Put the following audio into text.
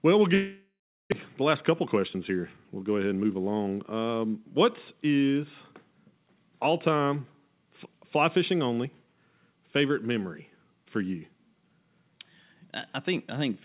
well, we'll get The last couple questions here. We'll go ahead and move along. Um, what is all time f- fly fishing only favorite memory for you? I think I think